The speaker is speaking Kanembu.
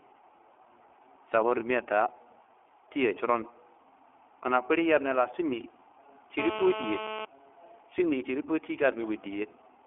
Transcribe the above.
safun rimia ta tiyiya coron kuna kuli yerne la ta summiyi ciri bo diye, sunniyi ciri bo tiyi kammin ye diye